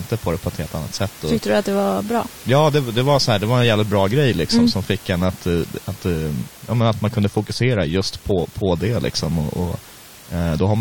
på det på ett helt annat sätt. Och, Tyckte du att det var bra? Ja, det, det, var, så här, det var en jävligt bra grej liksom, mm. som fick en att, eh, att, eh, ja, men att man kunde fokusera just på, på det. Liksom, och, och, eh, då har man